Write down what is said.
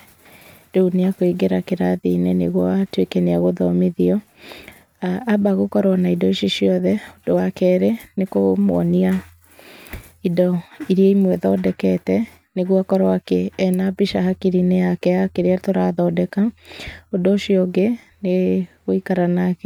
rĩu nĩ akũingĩra kĩrathi-inĩ nĩguo atuĩke nĩ agũthomithio. Amba gũkorwo na indo ici ciothe, ũndũ wa keerĩ, nĩ kũmũonia indo irĩa imwe athondekete, nĩguo akorwo ena mbica hakiri-inĩ yake ya kĩrĩa tũrathondeka. Ũndũ ũcio ũngĩ, nĩ gũikara nake